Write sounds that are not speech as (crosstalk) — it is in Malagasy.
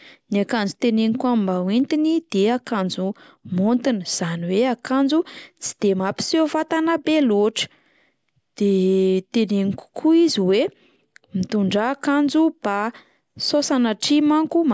ny akanjo teneniko aminy mba hoentiny dia akanjo maontina zany hoe akanjo tsy de mampiseho vatana be loatra, de (hesitation) teneniko koa izy hoe mitondrà akanjo bà sao sanatria manko